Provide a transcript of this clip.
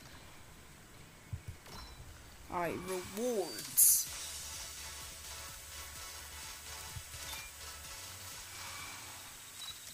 Alright, rewards.